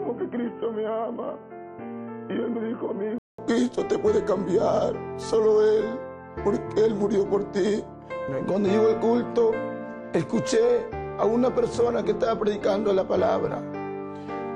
Como que Cristo me ama. Y él me dijo, amigo, Cristo te puede cambiar, solo Él, porque Él murió por ti. Cuando llegó el culto, escuché a una persona que estaba predicando la palabra.